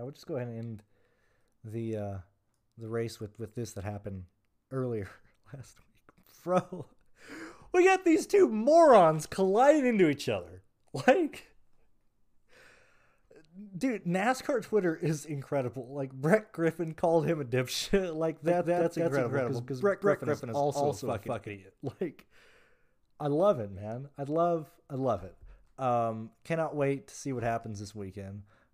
we'll just go ahead and end the uh, the race with, with this that happened earlier last week. Bro, we got these two morons colliding into each other. Like dude, NASCAR Twitter is incredible. Like Brett Griffin called him a dipshit. like that that's incredible because Brett Griffin is also a fucking idiot. Like I love it, man. I love I love it. Um, cannot wait to see what happens this weekend.